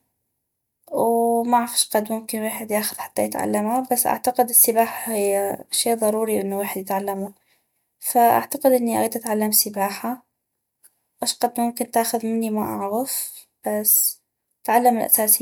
و معغف اشقد ممكن ويحد ياخذ حتى يتعلما بس اعتقد السباحة هيا شي ضروري انو ويحد يتعلمو فاعتقد اني اغيد اتعلم سباحة واشقد ممكن تاخذ مني ما اعغف بس اتعلم الاساسيات